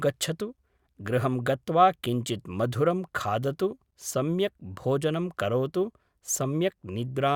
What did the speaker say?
गच्छतु गृहं गत्वा किञ्चित् मधुरं खादतु सम्यक् भोजनं करोतु सम्यक् निद्रां